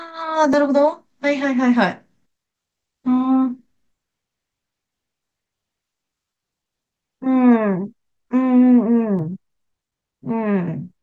ー、なるほど。はいはいはいはい。うん、うん、うん、うん、うん。うん、